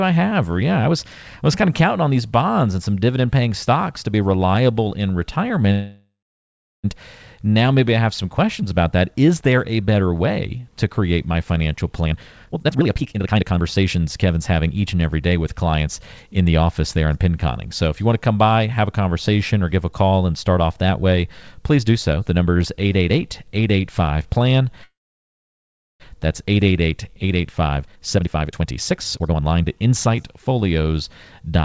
I have? Or, yeah, I was, I was kind of counting on these bonds and some dividend paying stocks to be reliable in retirement, now maybe I have some questions about that. Is there a better way to create my financial plan? Well, that's really a peek into the kind of conversations Kevin's having each and every day with clients in the office there in Pinconning. So if you want to come by, have a conversation, or give a call and start off that way, please do so. The number is 888 885 PLAN. That's 888 885 7526, or go online to insightfolios.com